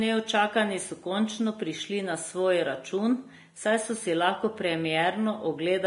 neučakani so končno prišli na svoj račun, saj so si lahko premierno ogledali